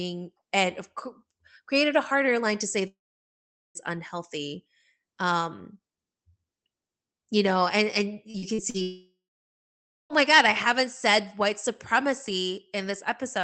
and co- created a harder line to say unhealthy um you know and and you can see my god i haven't said white supremacy in this episode